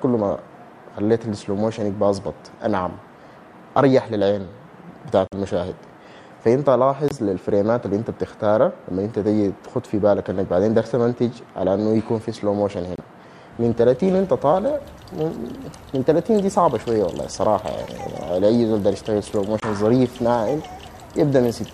كل ما خليت السلو موشن يبقى اظبط انعم اريح للعين بتاعت المشاهد فانت لاحظ للفريمات اللي انت بتختارها لما انت تيجي تخط في بالك انك بعدين ده منتج على انه يكون في سلو موشن هنا من 30 انت طالع من 30 دي صعبه شويه والله الصراحه يعني على اي زول يشتغل سلو موشن ظريف ناعم يبدا من 60